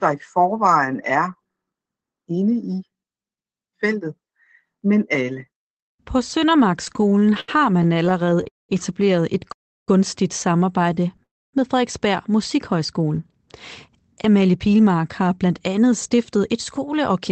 der i forvejen er inde i feltet, men alle. På Søndermarkskolen har man allerede etableret et gunstigt samarbejde med Frederiksberg Musikhøjskole. Amalie Pilmark har blandt andet stiftet et skoleorkester